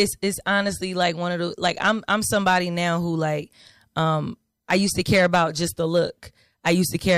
it's it's honestly like one of the like I'm I'm somebody now who like um I used to care about just the look. I used to care